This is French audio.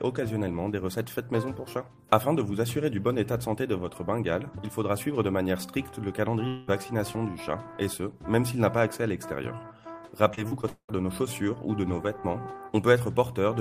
occasionnellement des recettes faites maison pour chat. Afin de vous assurer du bon état de santé de votre Bengale, il faudra suivre de manière stricte le calendrier vaccination du chat, et ce, même s'il n'a pas accès à l'extérieur. Rappelez-vous qu'au travers de nos chaussures ou de nos vêtements, on peut être porteur de